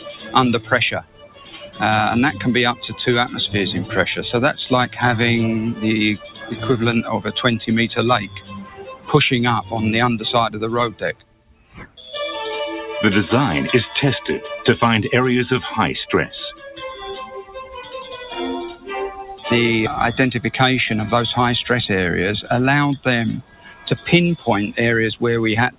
under pressure. Uh, and that can be up to two atmospheres in pressure. So that's like having the equivalent of a 20 metre lake pushing up on the underside of the road deck. The design is tested to find areas of high stress. The identification of those high stress areas allowed them to pinpoint areas where we had